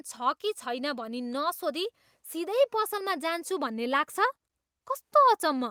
छ कि छैन भनी नसोधी सिधै पसलमा जान्छु भन्ने लाग्छ? कस्तो अचम्म!